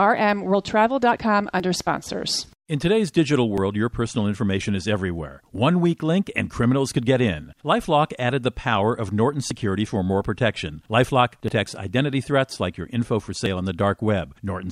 rmworldtravel.com under sponsors. In today's digital world, your personal information is everywhere. One weak link and criminals could get in. Lifelock added the power of Norton Security for more protection. Lifelock detects identity threats like your info for sale on the dark web. Norton